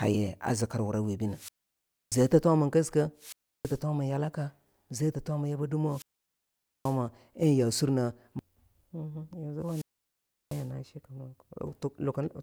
a zikirwura we binel ihitomin koske, thitomin yalaka, mii ze thitomi yaba dumo eng ya surneh